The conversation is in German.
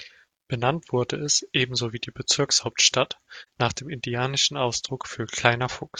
Benannt wurde es, ebenso wie die Bezirkshauptstadt, nach dem indianischen Ausdruck für "Kleiner Fuchs".